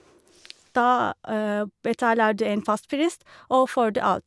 Da betaler du en fastpris, og får du alt.